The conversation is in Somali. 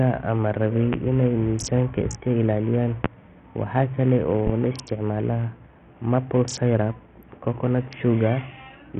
ama raba inay miisaanka iska ilaaliyaan. Waxa kale oo la isticmaalaa maple syrup, coconut sugar